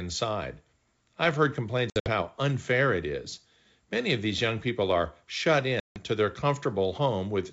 inside. I've heard complaints of how unfair it is. Many of these young people are shut in to their comfortable home with